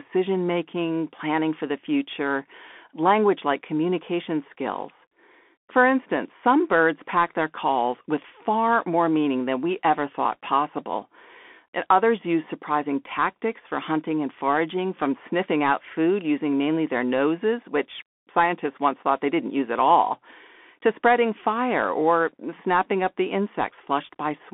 decision making, planning for the future, language like communication skills. For instance, some birds pack their calls with far more meaning than we ever thought possible. And others use surprising tactics for hunting and foraging, from sniffing out food using mainly their noses, which scientists once thought they didn't use at all, to spreading fire or snapping up the insects flushed by